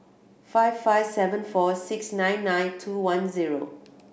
five five seven four six nine nine two one zero